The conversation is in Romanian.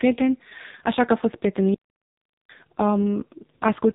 prieten, așa că a fost prietenul um, a ascultat-o